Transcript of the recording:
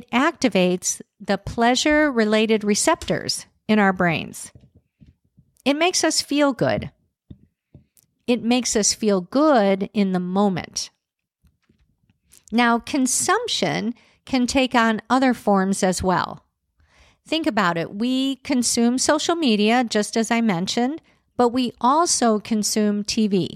activates the pleasure related receptors in our brains. It makes us feel good. It makes us feel good in the moment. Now, consumption can take on other forms as well. Think about it. We consume social media, just as I mentioned, but we also consume TV.